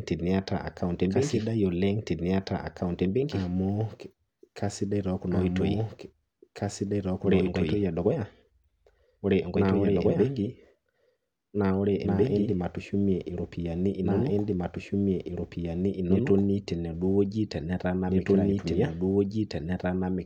Kasidai oleng' teniata account embenki amu kasidai tookuna oitoi ; ore enkoitoi edukuya, naa ore embenki naa indim atushumie iropiyani inonok netoni tenaduo wueji tenetaa naa